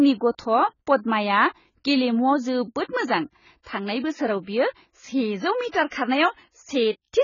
आंनि गथ' पद्माया गेलेमुआव जोबोद मोजां। थांनाय बोसोराव बियो सेजौ मिटार खारनायाव सेथि